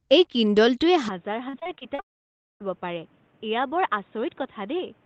এই কিণ্ডলটোৱে হাজাৰ হাজাৰ কিতাপ ৰাখিব পাৰে। এয়া বৰ আচৰিত কথা দেই!